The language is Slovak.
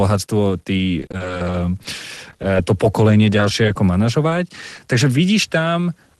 bohatstvo, tí, e, e, to pokolenie ďalšie ako manažovať. Takže vidíš tam